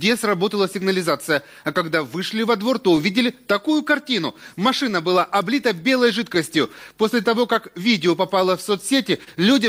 где сработала сигнализация. А когда вышли во двор, то увидели такую картину. Машина была облита белой жидкостью. После того, как видео попало в соцсети, люди